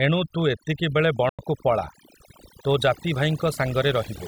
ଏଣୁ ତୁ ଏତିକିବେଳେ ବଣକୁ ପଳା, ତୋ ଜାତିଭାଇଙ୍କ ସାଙ୍ଗରେ ରହିବୁ ।